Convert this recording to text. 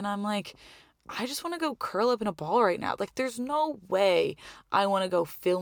I'm like, I just want to go curl up in a ball right now. Like, there's no way I want to go film